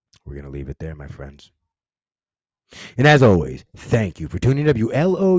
We're going to leave it there, my friends. And as always, thank you for tuning in you